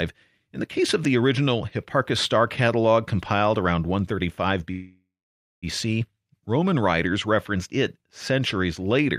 In the case of the original Hipparchus Star Catalog compiled around 135 BC, Roman writers referenced it centuries later,